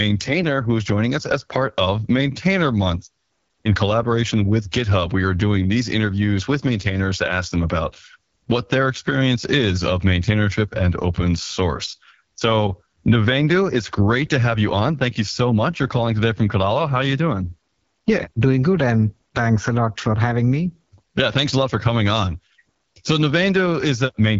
maintainer who is joining us as part of Maintainer Month. In collaboration with GitHub, we are doing these interviews with maintainers to ask them about what their experience is of maintainership and open source. So, Navendu, it's great to have you on. Thank you so much. You're calling today from Kadala. How are you doing? Yeah, doing good. And thanks a lot for having me. Yeah, thanks a lot for coming on. So Navendu is a